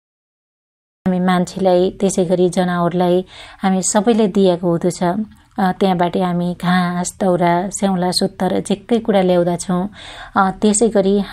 हामि मान्छेलाई तेसैगरी, जनावरलाई हामी सबैले दियाको हुदो छ । त्या बाटी हामी घास, दाउरा ,स्याउला सोत्तर झिक्कै कुणा ल्याउदा छु । त्यसैगरी